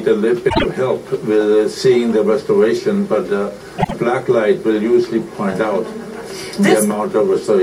a little bit of help with uh, seeing the restoration, but uh, a black light will usually point out this, the amount of restoration.